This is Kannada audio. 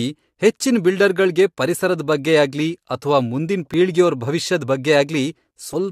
ಹೆಚ್ಚಿನ್ ಬಿಲ್ಡರ್ಗಳ್ಗೆ ಪರಿಸರದ್ ಬಗ್ಗೆಯಾಗ್ಲಿ ಅಥ್ವಾ ಮುಂದಿನ್ ಪೀಳ್ಗೆಯೋರ್ ಭವಿಷ್ಯದ್ ಬಗ್ಗೆಯಾಗ್ಲಿ